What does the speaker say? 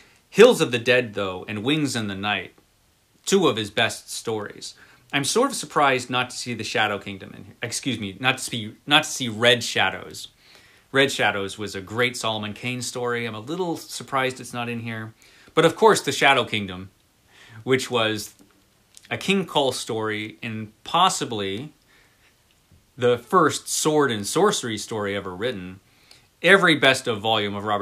Hills of the Dead, though, and Wings in the Night, two of his best stories. I'm sort of surprised not to see the Shadow Kingdom in here. Excuse me, not to see not to see Red Shadows Red Shadows was a great Solomon Kane story. I'm a little surprised it's not in here. But of course, The Shadow Kingdom, which was a King Kull story and possibly the first sword and sorcery story ever written. Every best of volume of Robert